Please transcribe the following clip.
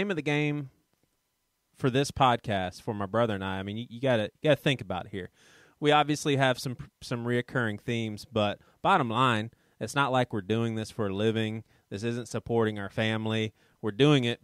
of the game for this podcast for my brother and I. I mean, you, you gotta you gotta think about it here. We obviously have some some reoccurring themes, but bottom line, it's not like we're doing this for a living. This isn't supporting our family. We're doing it